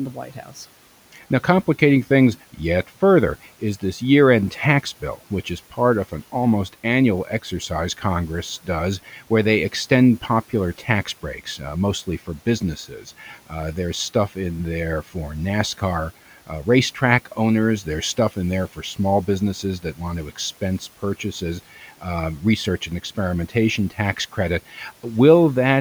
the White House. Now, complicating things yet further is this year end tax bill, which is part of an almost annual exercise Congress does where they extend popular tax breaks, uh, mostly for businesses. Uh, there's stuff in there for NASCAR uh, racetrack owners, there's stuff in there for small businesses that want to expense purchases, um, research and experimentation tax credit. Will that